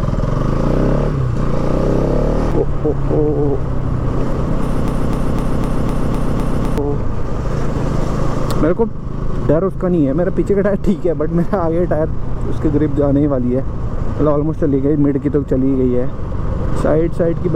मेरे को डर उसका नहीं है मेरा पीछे का टायर ठीक है बट मेरा आगे टायर उसके ग्रिप जाने ही वाली है मतलब ऑलमोस्ट चली गई मिड की तो चली गई है साइड साइड की